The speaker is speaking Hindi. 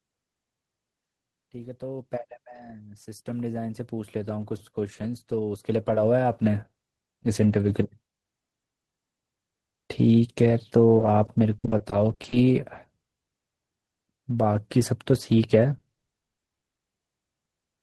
ठीक है तो पहले मैं सिस्टम डिज़ाइन से पूछ लेता हूँ कुछ क्वेश्चंस तो उसके लिए पढ़ा हुआ है आपने इस इंटरव्यू के लिए ठीक है तो आप मेरे को बताओ कि बाकी सब तो ठीक है